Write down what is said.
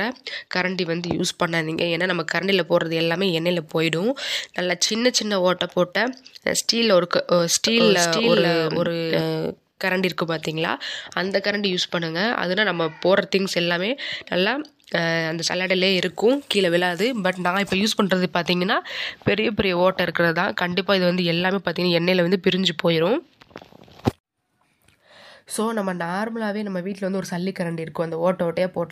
கரண்டி வந்து யூஸ் பண்ணாதீங்க ஏன்னா நம்ம கரண்டியில் போடுறது எல்லாமே எண்ணெயில் தண்ணியில் போயிடும் நல்லா சின்ன சின்ன ஓட்டை போட்ட ஸ்டீலில் ஒரு ஸ்டீலில் ஒரு கரண்ட் இருக்குது பார்த்தீங்களா அந்த கரண்ட் யூஸ் பண்ணுங்கள் அதுனால் நம்ம போடுற திங்ஸ் எல்லாமே நல்லா அந்த சலாடிலே இருக்கும் கீழே விழாது பட் நான் இப்போ யூஸ் பண்ணுறது பார்த்தீங்கன்னா பெரிய பெரிய ஓட்டை இருக்கிறது தான் கண்டிப்பாக இது வந்து எல்லாமே பார்த்திங்கன்னா எண்ணெயில் வந்து பிரிஞ்சு போயிடும் ஸோ நம்ம நார்மலாகவே நம்ம வீட்டில் வந்து ஒரு சல்லி கரண்டி இருக்கும் அந்த ஓட்ட ஓட்டையாக போட்ட